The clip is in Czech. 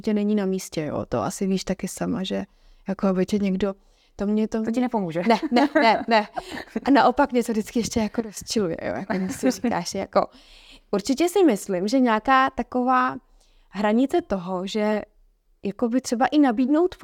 není na místě, jo. To asi víš taky sama, že jako aby tě někdo... To mě to... To ti nepomůže. Ne, ne, ne, ne. A naopak mě to vždycky ještě jako rozčiluje, jo. Jako si říkáš, jako... Určitě si myslím, že nějaká taková hranice toho, že jakoby třeba i nabídnout